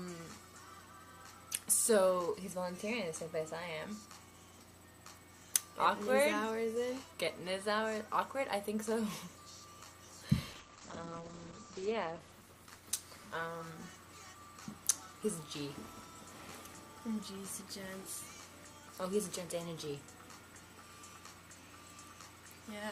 um, so he's volunteering the same place I am. Awkward. Getting his hours in. Getting his hours. Awkward. I think so. um. But yeah. Um. He's a G. G. I'm G's a gent. Oh, he's a gent energy.